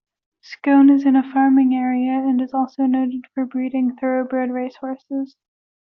Scone is in a farming area and is also noted for breeding Thoroughbred racehorses.